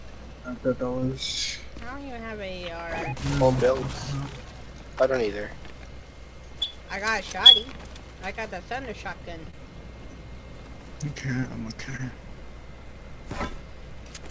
I thought that was. I don't even have a AR. Uh, Full build. I don't either. I got a shotty. I got the thunder shotgun. Okay, I'm okay.